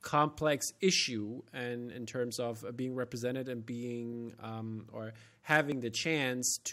complex issue, and in terms of uh, being represented and being um, or having the chance